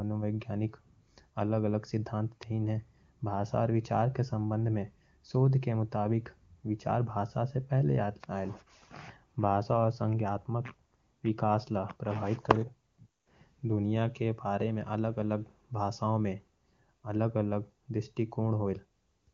मानो वैज्ञानिकों एकर ऊपर अलग अलग सिद्धांत देहिन है। शोध के मुताबिक विचार भाषा से पहले आएल। भाषा और विचार के अलग अलग नैतिकता है।